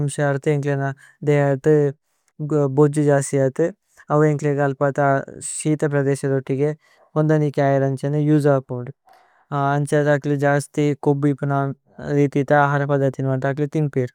അമ്šഅ അര്ത ജന്കുലേഗന। ദേഹത ബോĝഉ ജസി അര്ത അവേ ജന്കുലേഗ। അല്ലപദ സിതവരന പ്രദേസ ദോതികേ ഓന്ദ നേകി അജര। അന്čഏന ജുജ അപുന്ദു അന്čഏന ജസ്തി കോപി ഇപ്പുന ജതി। അഹര പദ്ദതിന അക്ലേ തിന്ഗ് പേരി।